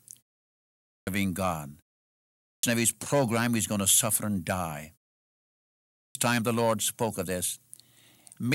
living God. of his program, he's going to suffer and die. time, the Lord spoke of this.